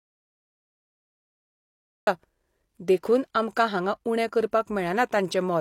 देखून आमकां हांगां उणें करपाक मेळना तांचें मोल.